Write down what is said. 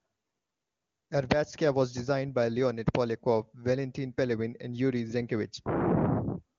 Arbatskaya was designed by Leonid Polyakov, Valentin Pelevin and Yury Zenkevich.